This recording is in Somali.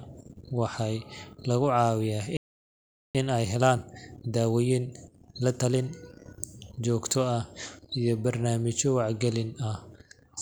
waxaa lagu caawiyaa in ay helaan daawooyin, la-talin joogto ah, iyo barnaamijyo wacyigelin ah